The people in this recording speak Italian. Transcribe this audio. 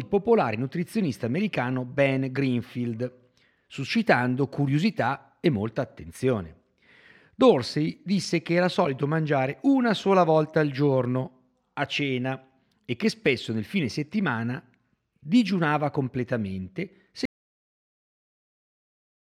popolare nutrizionista americano Ben Greenfield, suscitando curiosità e molta attenzione. Dorsey disse che era solito mangiare una sola volta al giorno, a cena, e che spesso nel fine settimana digiunava completamente